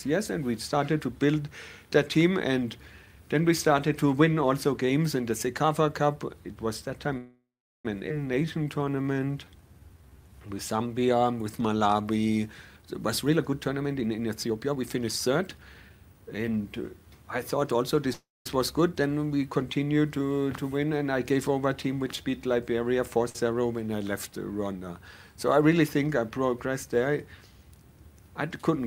Yes, and we started to build that team and then we started to win also games in the CECAFA Cup. It was that time an 11 nation tournament with Zambia, with Malawi. It was really a good tournament in, in Ethiopia. We finished third. And I thought also this was good. Then we continued to, to win, and I gave over a team which beat Liberia 4 0 when I left uh, Rwanda. So I really think I progressed there. I couldn't